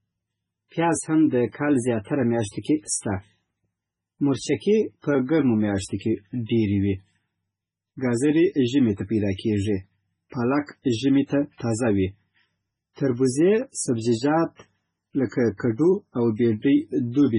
پیاز هم د کال زیاتره میاشتو کې شته. مرچکې په ګرمو میاشتو کې ډېرې وي. ګازرې ژمي ته پیدا کېږي. پالک ژمي ته تازه وي. تربوزي سبزیجات لکه کډو او بینډۍ دوبی